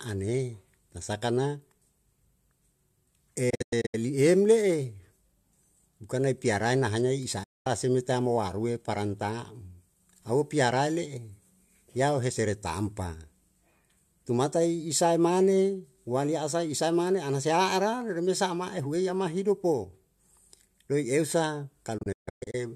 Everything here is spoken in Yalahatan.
ane na sakana e li'em le'e bukan na ipiarae na hanya isae ora asei me tam mo aruwe paran ta'm. au piarae le'e yau hesere tampa tumatai isae mane wali asae isae mane anasi a arau reremesa ama ehuei ama hidupo wei eusa kalu me pake'e